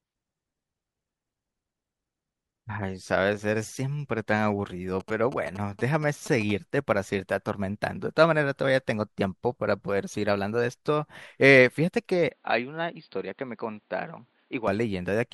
Ay, sabes, eres siempre tan aburrido, pero bueno, déjame seguirte para seguirte atormentando. De todas maneras, todavía tengo tiempo para poder seguir hablando de esto. Eh, fíjate que hay una historia que me contaron, igual leyenda de